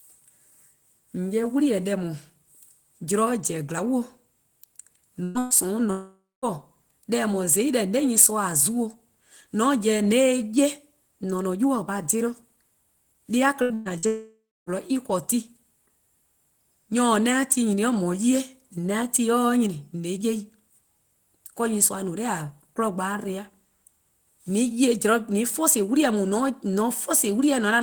:On 'ye 'wli-eh :deh 'da, :mor zorn zorn bo, :mor :on :sorn deh :eh no-a :zai' deh, :on 'da nyorsoa :an zio. :an :hyeh se-eh 'ye, :mor-: 'dekorn: :an-a'a: 'nynuu: a :dhe-dih, deh-a klehkpeh :an pobo-a 'zorn :en :korn ti. Nyor :or :korn ne-a ti nyni 'o mor 'ye-eh, :mor :an ti se 'o nyni :on :se-eh 'ye 'i, :kaa nyorsoa no 'noror' :a 'kmo bo-a dbo-a. :an force 'wli-eh, :mor :on 'force 'wli-eh, :mor :on